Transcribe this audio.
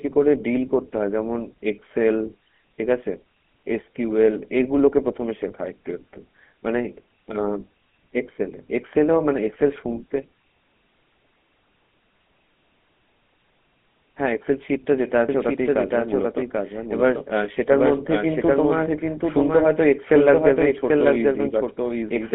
কি করে ডিল করতে হয় যেমন এক্সেল ঠিক আছে এসকিউএল এগুলোকে প্রথমে শেখা একটু একটু মানে এক্সেল এক্সেলও মানে এক্সেল শুনতে হ্যাঁ এক্সেল শিটটা যেটা আছে ওটাতেই কাজ হয় মূলত এবার আহ, সেটার মধ্যে কিন্তু তোমার শুনতে হয়তো এক্সেল লাগছে একদম ছোট ইজি বাট এক্সেলের